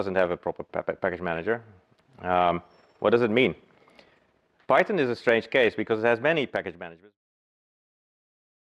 doesn't have a proper package manager. Um, what does it mean? Python is a strange case because it has many package managers, but none of them really, you know, very